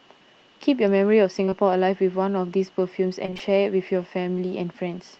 keep your memory of Singapore alive with one of these perfumes and share with your family and friends